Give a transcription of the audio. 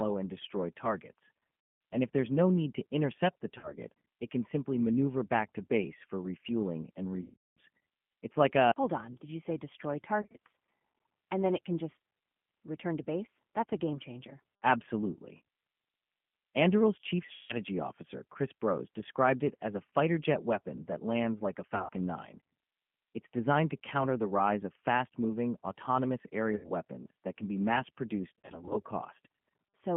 and destroy targets and if there's no need to intercept the target, it can simply maneuver back to base for refueling and reuse. It's like a Hold on, did you say destroy targets? And then it can just return to base? That's a game changer. Absolutely. Anduril's chief strategy officer, Chris Brose, described it as a fighter jet weapon that lands like a Falcon 9. It's designed to counter the rise of fast moving, autonomous aerial weapons that can be mass produced at a low cost so